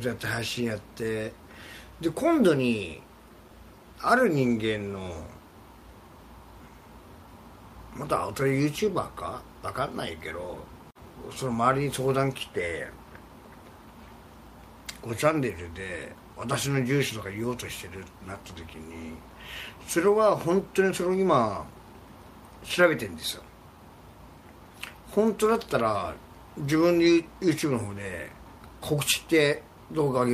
やって配信やってで今度にある人間のまたアウトレ YouTuber か分かんないけどその周りに相談来て5チャンネルで私の住所とか言おうとしてるなった時にそれは本当にそれを今調べてんですよ。本当だったら自分で YouTube の方で告知って動画あげ